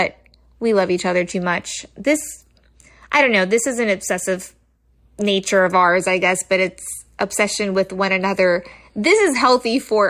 But we love each other too much. This, I don't know, this is an obsessive nature of ours, I guess, but it's obsession with one another. This is healthy for